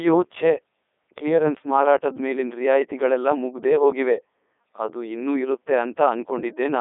ಅಯ್ಯೋ ಛೇ! ಕ್ಲಿಯರೆನ್ಸ್ ಮಾರಾಟದ್ ಮೇಲಿನ್ ರಿಯಾಯಿತಿಗಳೆಲ್ಲ ಮುಗ್ದೇಹೋಗಿವೆ, ಅದು ಇನ್ನು ಇರುತ್ತೆ ಅಂತ ಅನ್ಕೊಂಡಿದ್ದೆ